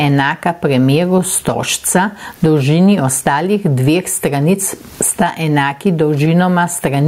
enaka premeru stožca, dolžini ostalih dveh stranic sta enaki dolžinama stranic